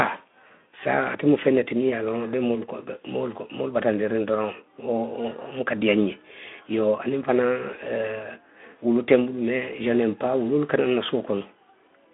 saa ate mu feŋ ne ti miŋ ye a loŋ ate be moolu ko, a be moolu bataandiriŋ doroŋ, wo, wo buka diiyaa nňe. Iyoo aniŋ fanaŋ ee wulu te nbulu, mee se nemu paa wuloolu ka naa nna suo kono